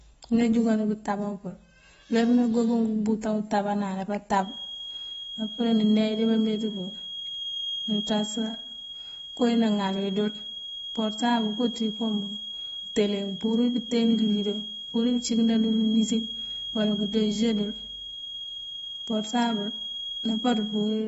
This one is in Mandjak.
Unú júnkáan uwí nëëntáaban pël. uler uwí nangëënkonk bútoŋ tábënan áa pëëntáb, apëre nëëneej bámeenţú kul, nëënţas kowí náŋal uwí dël. Porëtabël ací kom utele mëëmpúrir pëënten ngëëvidewo, mëëmpúrir pëëncínkëna dël musík uwala këëndo ijëë dël. Porëtabël, náampaţ mpúrir